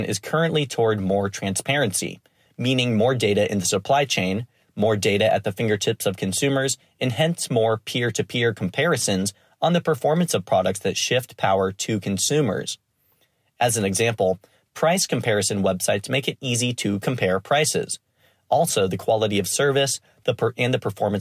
is currently toward more transparency, meaning more data in the supply chain, more data at the fingertips of consumers, and hence more peer to peer comparisons on the performance of products that shift power to consumers. As an example, price comparison websites make it easy to compare prices, also the quality of service the and the performance